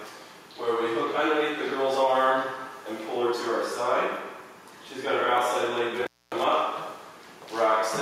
where we hook underneath the girl's arm and pull her to our side. She's got her outside leg up,